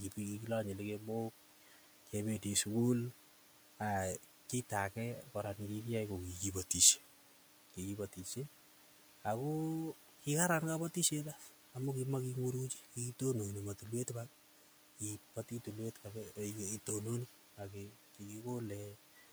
kilanye lekemook kependi sukul aii, kita ake kora nikikiae kokikipatishe, kikipatishe ako kikaran kapatishet as, amu kimaking'uruchi, kikitononi matulwet ipak, ii pati tulwet kap itononi akin kikikole